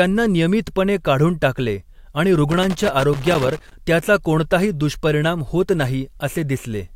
त्यांना नियमितपणे काढून टाकले आणि रुग्णांच्या आरोग्यावर त्याचा कोणताही दुष्परिणाम होत नाही असे दिसले.